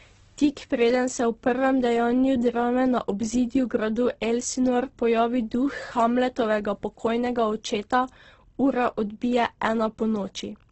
Tik preden se v prvem dejanju drame na obzidju gradu Elsinor pojavi duh Hamletovega pokojnega očeta, ura odbije ena ponoči.